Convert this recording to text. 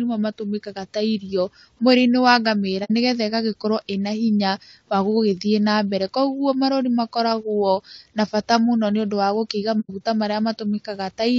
nĩmo matũmĩkaga ta irio mwĩrĩ-inĩ wa ngamĩra, nĩ getha ĩgagĩkorwo ĩna hinya wa gũgĩthiĩ na mbere, kũguo marũũri makoragwo na bata mũno nĩ ũndũ wa gũkĩiga maguta marĩa matũmĩkaga ta